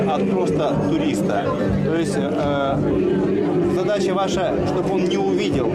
от просто туриста? туриста. То есть э, задача ваша, чтобы он не увидел,